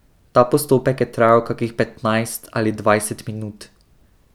Ta postopek je trajal kakih petnajst ali dvajset minut.